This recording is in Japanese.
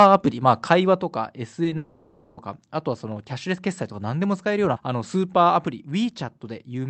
パーアプリ、まあ会話とか SNS か、あとはそのキャッシュレス決済とか何でも使えるようなあのスーパーアプリ WeChat で有